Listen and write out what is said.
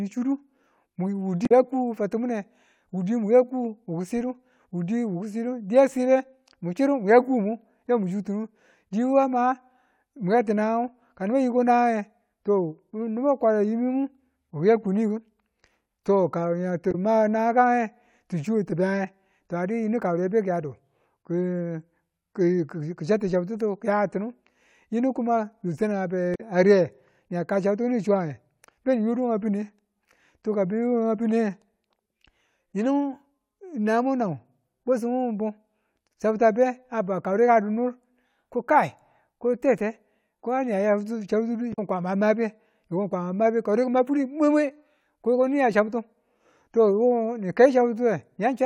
ni chudu wudi muya ku fatimune wudi muyaku wu ki̱sidu wudi wu ki̱sidu di a sibe mun chiru mu ya kumo ya mu churtunu di wu a ma mu ya ti̱ nangangu, ka ni̱bu a yiki nagange, to niba kwara yimmu chiya kuni ki̱n to katima nangang kan nge to ari kawure beki yadu ki chattu chabtititu ki̱n yayatunu kenan yo sannan ngu a be ariye na ka chabtitu ki chuwan nge beni yodu weng bi̱ ne to kaniyo we nga bi̱ne yinu nayemo nau bwesim mum bu biu chattitu a be kawure a di̱mur ko kai ko tete a niya yawa chabti̱tu niko kwama mabe niko kwama mabe ka wule ki̱ma furru mwemwe koiko niya chabtu to koni kaiyu chabtituwe nina